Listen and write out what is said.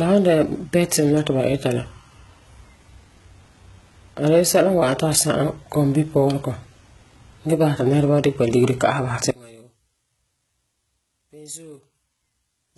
la san dɛna betting la ti ba ita la, a de la sɛla n wa'am na ti a sagum kɔmbipɔɔlegɔ ge basɛ ti nɛreba dikɛ ba ligeri ka'asɛ basɛ tiŋa yoo. Beni zuo,